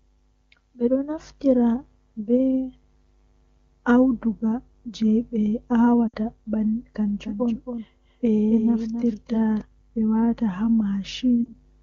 ko buri welugo am wakkati mi bingel kanjum woni wakkati mi yahata jangirde